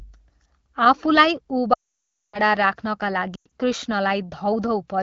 आफूलाई ऊबाट टाढा राख्नका लागि कृष्णलाई धौधौ